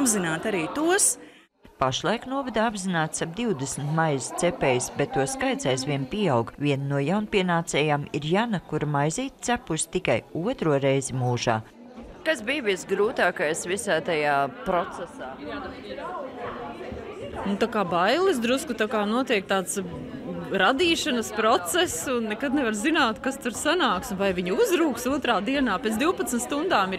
apzināt arī tos, Pašlaik novada apzināts ap 20 maizi cepējs, bet to skaits aizvien pieaug. Viena no jaunpienācējām ir Jana, kura maizīt cepus tikai otro reizi mūžā. Kas bija visgrūtākais visā tajā procesā? Nu, tā kā bailes drusku tā kā notiek tāds radīšanas procesu, un nekad nevar zināt, kas tur sanāks. Vai viņi uzrūks otrā dienā, pēc 12 stundām ir